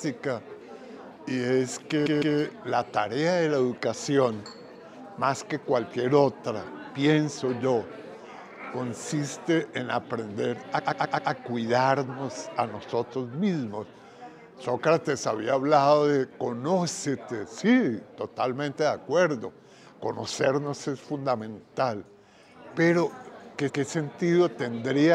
básica y es que la tarea de la educación, más que cualquier otra, pienso yo, consiste en aprender a cuidarnos a nosotros mismos. Sócrates había hablado de conócete, sí, totalmente de acuerdo. Conocernos es fundamental, pero ¿qué sentido tendría